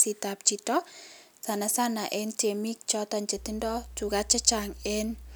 kasitab chito sana sana en temik choton chetindo tugaa chechang en